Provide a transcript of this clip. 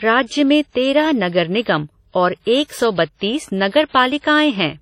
राज्य में तेरह नगर निगम और एक सौ बत्तीस नगरपालिकाएँ हैं।